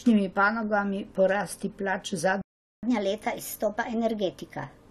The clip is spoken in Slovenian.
panogami po rasti plač zadnja leta izstopa energetika.